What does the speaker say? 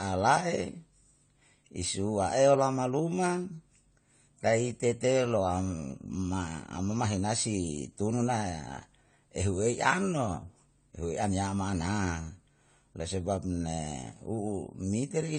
lae, i sua eula maluma, tai teteloam ma amama henasi tunanaya ehu ei an no, ehu ei an yama na. La sebab ne u u miteri